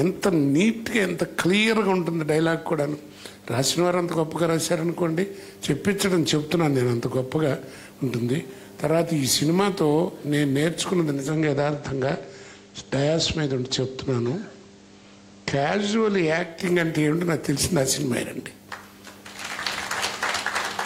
ఎంత నీట్గా ఎంత క్లియర్గా ఉంటుంది డైలాగ్ కూడాను రాసిన వారు అంత గొప్పగా రాశారనుకోండి చెప్పించడం చెప్తున్నాను నేను అంత గొప్పగా ఉంటుంది తర్వాత ఈ సినిమాతో నేను నేర్చుకున్నది నిజంగా యథార్థంగా డయాస్ మీద ఉండి చెప్తున్నాను క్యాజువల్ యాక్టింగ్ అంటే ఏమిటో నాకు తెలిసింది ఆ సినిమా అండి